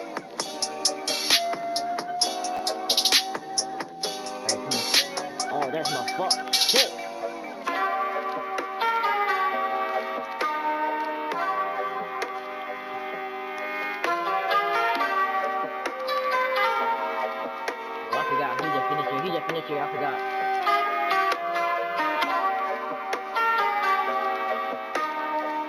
Mickey, I forgot.